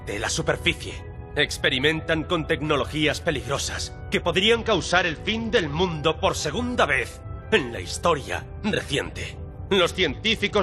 la superficie. Experimentan con tecnologías peligrosas, que podrían causar el fin del mundo por segunda vez en la historia reciente. Los científicos